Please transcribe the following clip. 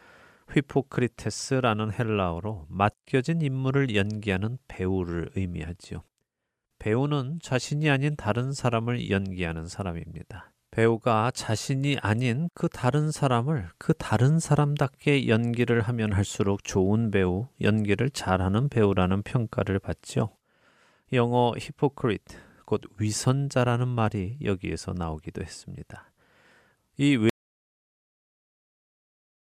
휘포크리테스라는 헬라어로 맡겨진 인물을 연기하는 배우를 의미하지요. 배우는 자신이 아닌 다른 사람을 연기하는 사람입니다. 배우가 자신이 아닌 그 다른 사람을 그 다른 사람답게 연기를 하면 할수록 좋은 배우, 연기를 잘하는 배우라는 평가를 받죠. 영어 히포크리트, 곧 위선자라는 말이 여기에서 나오기도 했습니다. 이